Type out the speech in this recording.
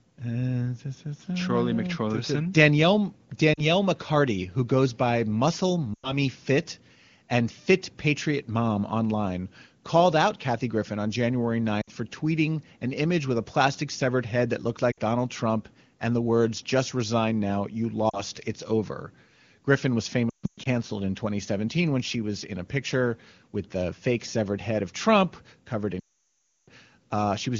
Uh, Charlie McTrollison. Danielle Danielle McCarty, who goes by Muscle Mommy Fit and Fit Patriot Mom online, called out Kathy Griffin on January 9th for tweeting an image with a plastic severed head that looked like Donald Trump and the words, just resign now, you lost, it's over. Griffin was famously canceled in 2017 when she was in a picture with the fake severed head of Trump covered in Uh, she was